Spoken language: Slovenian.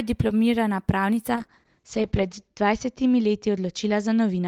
diplomirana pravnica, se je pred dvajsetimi leti odločila za